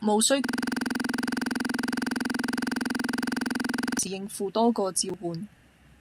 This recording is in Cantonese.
務需時應付多個召喚